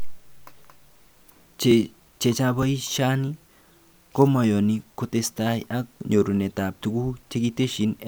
Chechabishani komakoyoni kotestai ak nyorunetab tuguk chekitesyi